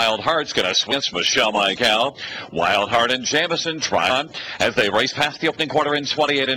Wildheart's going to sweep against Michelle Michael. Wildheart and Jamieson trying front as they race past the opening quarter in 28 and